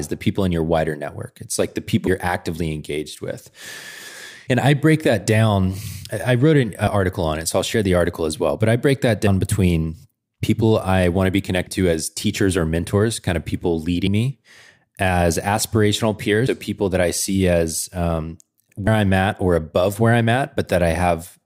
the people in your wider network. It's like the people you're actively engaged with. And I break that down. I wrote an uh, article on it, so I'll share the article as well. But I break that down between people I want to be connected to as teachers or mentors, kind of people leading me, as aspirational peers, so people that I see as um, where I'm at or above where I'm at, but that I have